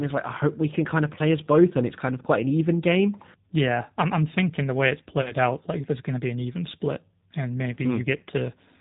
me is like, I hope we can kind of play as both, and it's kind of quite an even game. Yeah, I'm, I'm thinking the way it's played out, like there's going to be an even split, and maybe mm. you get to,